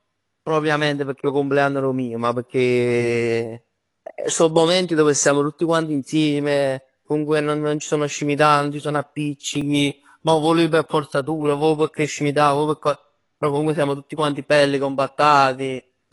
propriamente pecchè è 'o compleann dò mij, ma pecchè so momenti dove stiamo tutti quanti insieme, comunque non ci sono scimità, non ci sono appiccichi. Mo vuò pecchè p' 'e forzatura, vuò p' 'e scimità, o pè cocc, però siamo tutti quanti belli compattati. Stamm